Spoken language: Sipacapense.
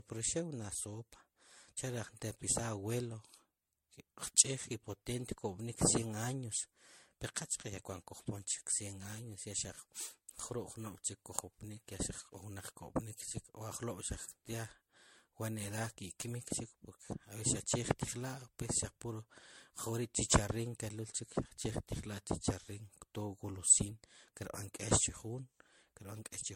ri xew sopa cha' si antepasado abuelo kch'iij i potente kopnik cien años, ri qe chqe kuant xkupoon cien años, ya xaq jrub' jnob' chik kujopnik ya xaq k'o wnaq ko'pnik chik k'o ajk'lob' xaq ya cuan edad ki' kmik chik porque xaq che ktiijla' pues zaq puro ak'ori' chicharrin keluul chik che ktiijla' chicharrin todo golosina kirb'an k'ex chi jun, kirb'an k'ex chi